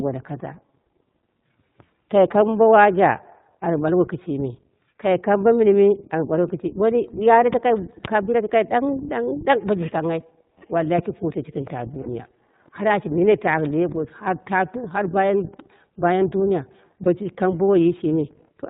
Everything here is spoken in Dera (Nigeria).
ɓono kaja kai kang bo waja an ɓalwo kɨshimi kai kang bo minimi an ɓalwo kɨshimi, wani yak kabila tang ɗang, ɗang, ɗang boshiji kanghai wallayi shi putoshi gɨn ta duniya, har ashi nene ta legosh har ta to har ta bayam duniya boshiriji kang bo woi shimi to